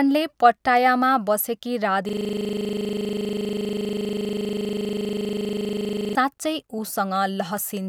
पट्टायामा बसेकी राधिकासँग साँच्चै उसँग लहसिन्छिन्।